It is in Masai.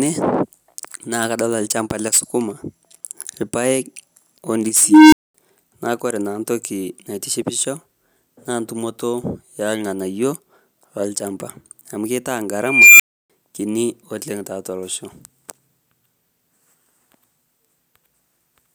naa kadolita lchamba le sukuma, Ilpaek o ndisii. Naaku kore naa ntokii naitishipisho naa ntumoto e lng'anaiyo lo lchaamba amu keeta garama kiinyi oleng' te atua loosho.